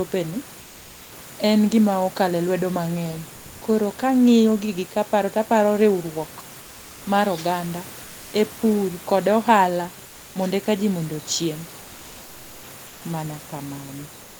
ochopeni. En gima okalo e lwedo mang'eny. Koro kang'iyo gigi kaparo ,to aparo riwruok mar oganda,e pur kod ohala mondo eka ji mondo ochiem.